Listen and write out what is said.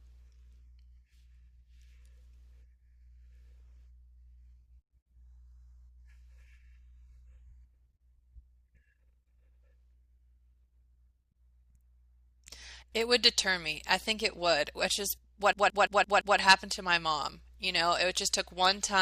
It would deter me. I think it would, which is what happened to my mom. You know, it just took one